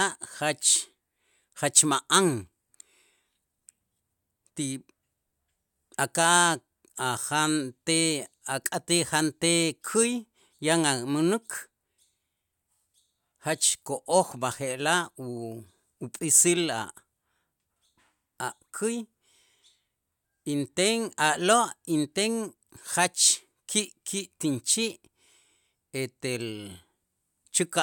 jach jach ma'an ti aka- ajantej ak'atij jantej käy yan a' mänäk jach ko'oj, b'aje'laj up'iisil a'-a' käy inten a'lo' inten jach ki' ki' tin chi' etel chäka'an